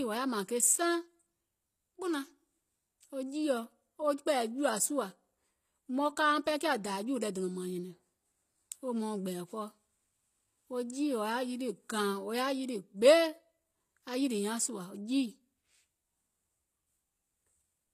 wò yaȧ mȧȧŋ ke saaŋ kpùnaŋ, wo jiìɔ, wo kpɛ̀ɛ̀yɛ̀ jùȧ sùȧ, maŋ ka auŋ pɛɛ kiȧ dȧȧ jùù lɛ dònȧùm nyɛ̀nɛ̀ŋ wèè mauŋ gbɛ̀ɛ̀ kɔɔ, wo jiì wò yaȧ yìlì gȧȧŋ wò yaȧ yilì gbee aŋ yìlì nyaŋ sùȧ, jiì